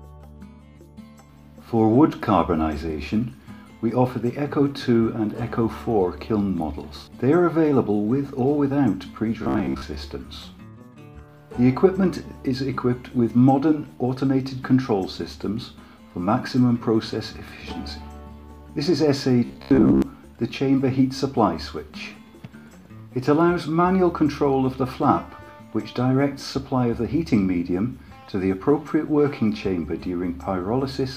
For wood carbonisation, we offer the EKKO 2 and EKKO 4 kiln models. They are available with or without pre-drying systems. The equipment is equipped with modern automated control systems for maximum process efficiency. This is SA2, the chamber heat supply switch. It allows manual control of the flap, which directs supply of the heating medium to the appropriate working chamber during pyrolysis